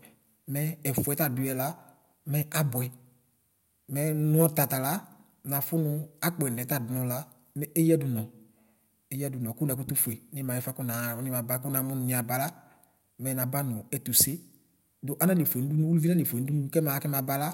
mɛ ɛƒʋɛta dʋyɛla mɛ abʋɛ mɛ nʋ nɔtata la naƒʋ nʋ akpɔ ɛnɛ ta dʋnɔ la mɛ eyadʋnɔ eyadʋnɔ kʋ nakʋƒʋ ƒʋɛ nimaxa ɛfʋɛ kʋ nakʋtʋxa nimaba niyaba la mɛ niyabanʋ ɛfʋse dʋ ananefʋe nʋdʋnʋ ʋlʋvi nanefʋe nʋdʋnʋ kɛ maxa kɛmaba la